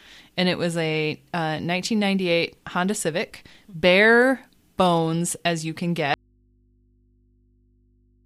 and it was a uh, 1998 Honda Civic, bare bones as you can get,